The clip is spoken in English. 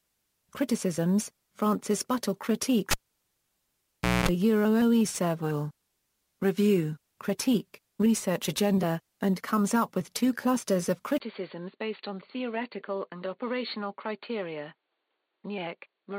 Criticisms Francis Buttle critiques A EuroOE SERVQUAL. Review, critique, research agenda, and comes up with two clusters of criticisms based on theoretical and operational criteria. Nyeck,